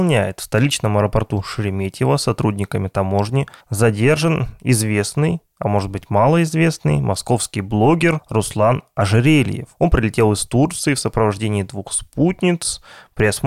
дополняет. В столичном аэропорту Шереметьево сотрудниками таможни задержан известный а может быть малоизвестный, московский блогер Руслан Ожерельев. Он прилетел из Турции в сопровождении двух спутниц. При